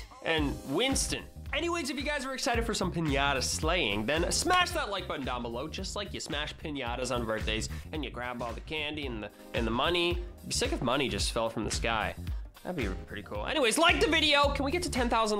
and Winston. Anyways, if you guys are excited for some pinata slaying, then smash that like button down below, just like you smash pinatas on birthdays and you grab all the candy and the and the money. would be sick if money just fell from the sky. That'd be pretty cool. Anyways, like the video. Can we get to 10,000